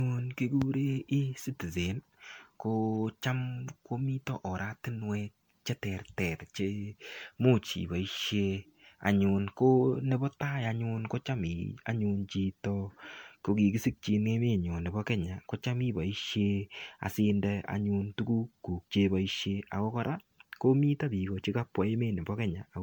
anyun kikure ecitizen ko cham komito oratinwek che ter ter che much iboishe anyun ko nebo tai anyun ko cham chito kokikisikchin emoni bo Kenya ko cham iboishe asinde anyun tukukuk cheboishe ako kora komito biiko chikabwa emoni bo Kenya ako